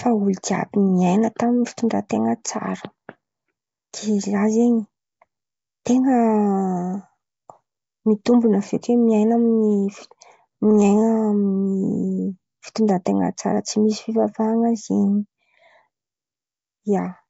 olo jiàby niain̈a taminy fitondran-ten̈a tsara ke zah zen̈y ten̈a mitombona feky miain̈a amin̈'ny miain̈a amin̈'ny fitondran-ten̈a tsara tsy misy fivavahan̈a zen̈y ia.